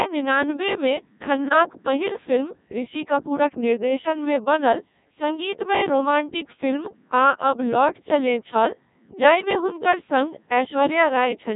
निनानबे मे खन्नाक पहिल फिल्म ऋषि कपूरक निर्देशनमे बनल सङ्गीतमय रोमांटिक फिल्म 'आ अब लौट चलें' छल, जाहिमे हुनकर सङ्ग ऐश्वर्या राय